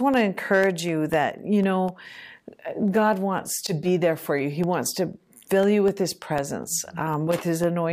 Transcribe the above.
want to encourage you that, you know, God wants to be there for you. He wants to fill you with His presence, um, with His anointing,